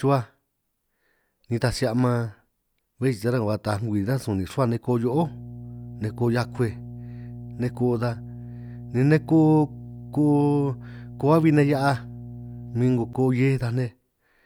chruhuaj, ni nitaj si aman bé si ta ni taaj ngwii ni ránj sun nin' chruhua ninj, ko'o hio'ó nej ko'o hiakwej nej ko'o ta, ni nej ko'o ko'o ko'o a'bi nej hia'aj, min 'ngo ko'o hiej taj nej